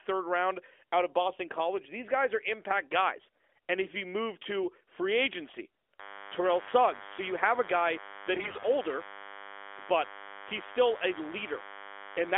third round out of Boston College. These guys are impact guys. And if you move to free agency, Terrell Suggs. So you have a guy that he's older, but he's still a leader. And